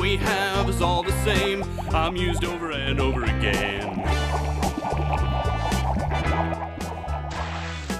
we have is all the same. I'm used over and over again.